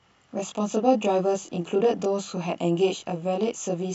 responsible drivers included those who had engaged A valet service